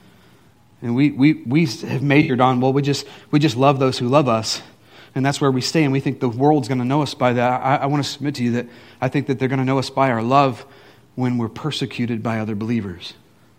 And we, we, we have majored on, well, we just, we just love those who love us. And that's where we stay, and we think the world's going to know us by that. I, I want to submit to you that I think that they're going to know us by our love when we're persecuted by other believers,